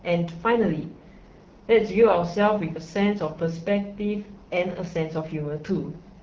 and finally let's view ourselves with a sense of perspective and a sense of humour too